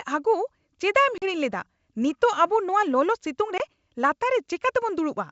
ᱟᱜᱩ ᱪᱮᱫᱟᱜ ᱮᱢ ᱦᱤᱲᱤᱧ ᱞᱮᱫᱟ ? ᱱᱤᱛᱚᱜ ᱟᱵᱩ ᱱᱚᱶᱟ ᱞᱚᱞᱚ ᱥᱤᱛᱩᱝᱨᱮ ᱞᱟᱛᱟᱨ ᱨᱮ ᱪᱮᱠᱟ ᱛᱮᱵᱚᱱ ᱫᱩᱲᱩᱵᱼᱟ